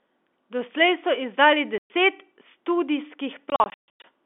Doslej so izdali deset studijskih plošč.